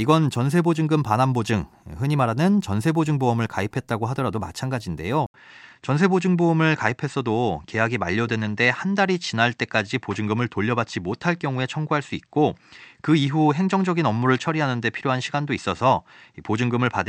이건 전세보증금 반환보증, 흔히 말하는 전세보증보험을 가입했다고 하더라도 마찬가지인데요. 전세보증보험을 가입했어도 계약이 만료되는데 한 달이 지날 때까지 보증금을 돌려받지 못할 경우에 청구할 수 있고 그 이후 행정적인 업무를 처리하는데 필요한 시간도 있어서 보증금을